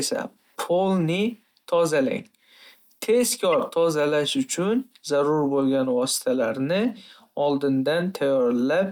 esa polni tozalang. Tezkor tozalash uchun zarur bo'lgan vositalarni oldindan tayyorlab